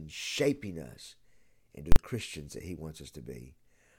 shaping us into the Christians that he wants us to be.